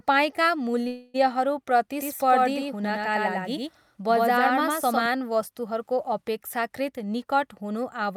तपाईँका मूल्यहरू प्रतिस्पर्धी हुनाका लागि बजारमा समान वस्तुहरूको अपेक्षाकृत निकट हुनु